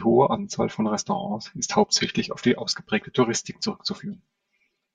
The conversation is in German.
hohe Anzahl von Restaurants ist hauptsächlich auf die ausgeprägte Touristik zurückzuführen.